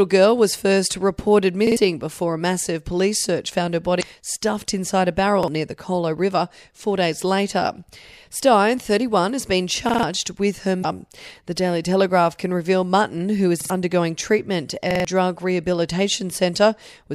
girl was first reported missing before a massive police search found her body stuffed inside a barrel near the Colo River four days later. Stein, 31, has been charged with her murder. Um, the Daily Telegraph can reveal Mutton, who is undergoing treatment at a drug rehabilitation centre, was